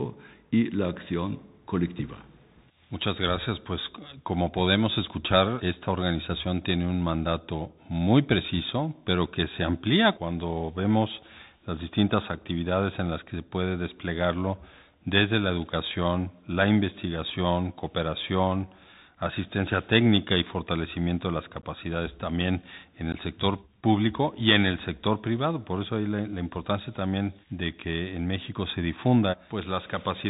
y la acción colectiva. Muchas gracias. Pues como podemos escuchar, esta organización tiene un mandato muy preciso, pero que se amplía cuando vemos las distintas actividades en las que se puede desplegarlo desde la educación, la investigación, cooperación, asistencia técnica y fortalecimiento de las capacidades también en el sector público y en el sector privado. Por eso hay la, importancia también de que en México se difunda pues, las capacidades